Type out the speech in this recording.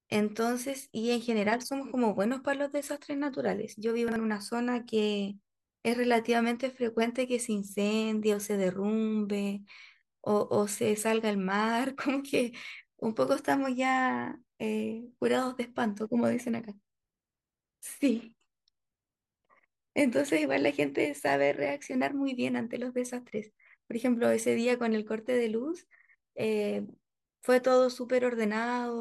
Entonces, y en general somos como buenos para los desastres naturales. Yo vivo en una zona que es relativamente frecuente que se incendie o se derrumbe o, o se salga al mar, como que un poco estamos ya eh, curados de espanto, como dicen acá. Sí, entonces igual la gente sabe reaccionar muy bien ante los desastres. Por ejemplo, ese día con el corte de luz, eh, fue todo súper ordenado,